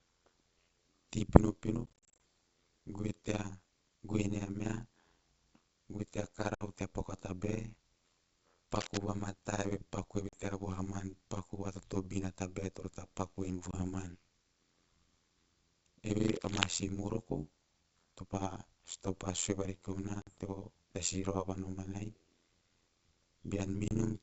tei pinapo goe tea goe nea meha, goe ta karahu tea paku a tabae paku vamata eve, paku eve tea vuhuman, paku va totobin a tabae toro tapaku en vuhaman. Eve koa si moroko tau pa sue vorekou na tea si roaua va nomanai. Beam mei nom